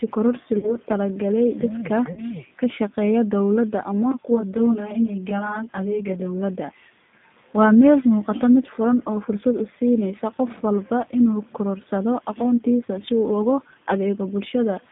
kororsil talagalay dadka ka shaqeeya dawladda ama kuwa doonayo inay galaan adeega dawladaha. Waa meel muuqata mid furan oo fursad u siineysa qof walba inuu kororsado aqoontiisa si uu logo adeego bulshada